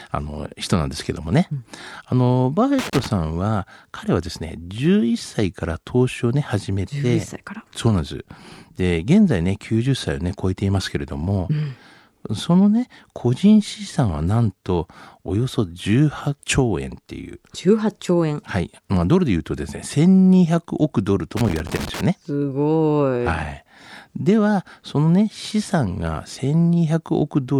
あの人なんですけどもね、うん、あの、バーヘットさんは、彼はですね、11歳から投資をね、始めて、11歳から。そうなんです。で、現在ね、90歳をね、超えていますけれども、うんそのね、個人資産はなんと、およそ18兆円っていう。18兆円はい。まあ、ドルで言うとですね、1200億ドルとも言われてるんですよね。すごい。はい。では、そのね、資産が1200億ド